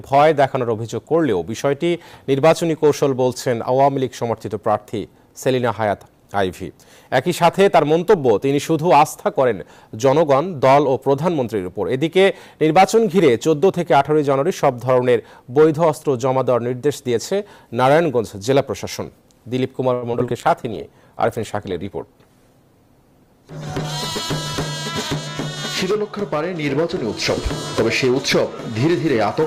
ভয় দেখানোর অভিযোগ করলেও বিষয়টি নির্বাচনী কৌশল বলছেন আওয়ামী লীগ সমর্থিত প্রার্থী সেলিনা হায়াত আইভি একই সাথে তার মন্তব্য তিনি শুধু আস্থা করেন জনগণ দল ও প্রধানমন্ত্রীর উপর এদিকে নির্বাচন ঘিরে চোদ্দ থেকে আঠারোই জানুয়ারি সব ধরনের বৈধ অস্ত্র জমা দেওয়ার নির্দেশ দিয়েছে নারায়ণগঞ্জ জেলা প্রশাসন দিলীপ কুমার মণ্ডলকে সাথে নিয়ে আরফিন শাকিলের রিপোর্ট শীতলক্ষার পারে নির্বাচনী উৎসব তবে সেই উৎসব ধীরে ধীরে আতঙ্কে